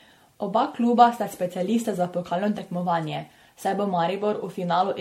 Oba kluba sta specialista za pokalno tekmovanje, saj bo Maribor v finalu